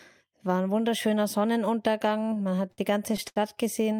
War ein wunderschöner Sonnenuntergang, man hat die ganze Stadt gesehen